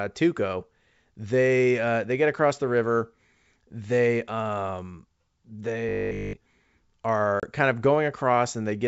Tuco. They uh, they get across the river they um they are kind of going across and they